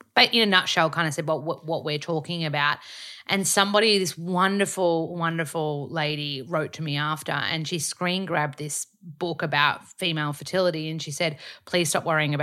but in a nutshell, kind of said what, what, what we're talking about. And somebody, this wonderful, wonderful lady, wrote to me after, and she screen grabbed this book about female fertility, and she said, "Please stop worrying